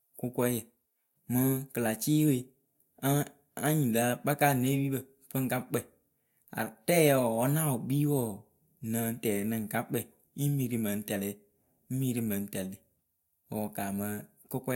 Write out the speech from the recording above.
kʊkɔyǝ Mɨŋ kɨla cɩwe anyɩ la kpaka ně epiipǝ pɨŋka kpɛ a rɛɛyǝ wɔɔ wǝ naawʊ kpii wɔɔ nɨŋ tɛnɩ ŋ kakpɛ yi mɨ ri mɨŋ tɛlɩ ŋ mɨ ri mɨŋ tɛlɩ wɨ wʊ kaamɨ kʊkɔɛ